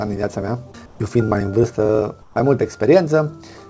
an din viața mea, eu fiind mai în vârstă, mai multă experiență